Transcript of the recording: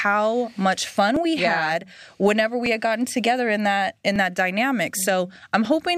how much fun we yeah. had whenever we had gotten together in that in that dynamic. mm So mm-hmm. I'm hoping